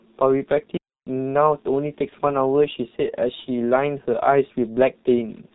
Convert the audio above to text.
but with practice now only takes one hour she said as she lined her eyes with black paint